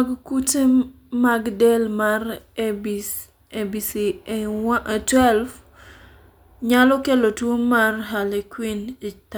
kute mag del mar ABCA12 nyalo kelo tuo mar Harlequin